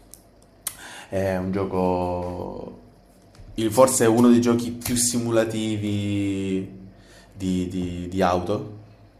È un gioco il- forse è uno dei giochi più simulativi di, di- di auto.